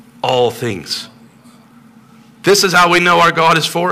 all things? This is how we know our God is for